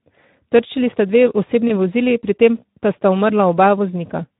Trčili sta dve osebni vozili, pri tem pa sta umrla oba voznika.